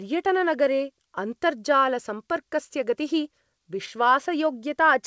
पर्यटननगरे अन्तर्जालसम्पर्कस्य गतिः विश्वासयोग्यता